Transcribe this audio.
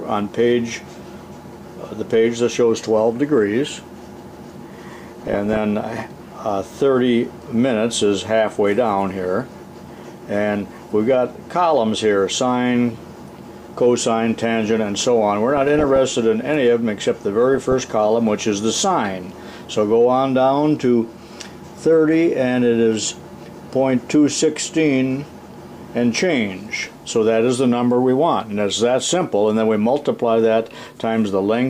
on page uh, the page that shows 12 degrees and then uh, 30 minutes is halfway down here and we've got columns here sine cosine, tangent, and so on. We're not interested in any of them except the very first column, which is the sine. So go on down to 30, and it is 0.216 and change. So that is the number we want, and it's that simple. And then we multiply that times the length